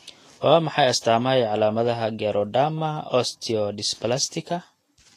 Waa maxay astaamaha iyo calaamadaha Geroderma osteodysplastica?